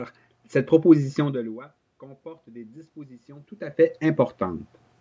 cette proposition de loi comporte des dispositions tout à fait importantes.